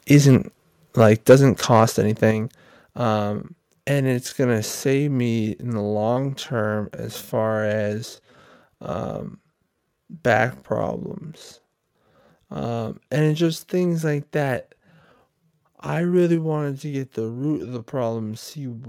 isn't like doesn't cost anything um, and it's going to save me in the long term as far as um, back problems um, and just things like that i really wanted to get the root of the problem see